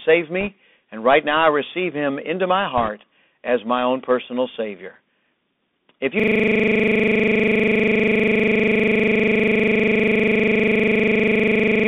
save me, and right now I receive him into my heart as my own personal Savior. If you